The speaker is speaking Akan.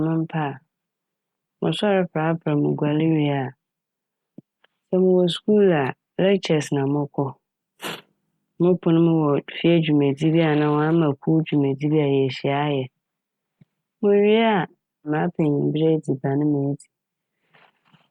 me mpaa. Mosɛr prapra, moguar wie a, mowɔ skuul a "lectures" na mɔkɔ mopon, mowɔ fie dwumadzi bi a anaa wɔama kuw dwumadzi bi a yehyia ayɛ. Mowie a mapɛ ewimber edziban medzi.